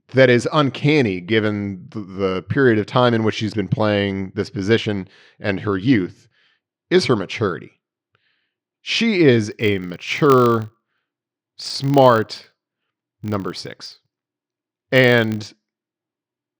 that is uncanny given the, the period of time in which she's been playing this position and her youth is her maturity. She is a mature, smart number six. And